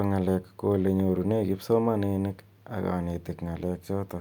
ng'alek ko olonyorunei kipsomaninik ak kanetik ng'alek choto.